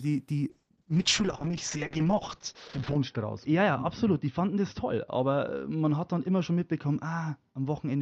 die, die Mitschüler haben mich sehr gemocht. Im Fundstrauß. Ja, ja, absolut. Die fanden das toll. Aber äh, man hat dann immer schon mitbekommen, ah, am Wochenende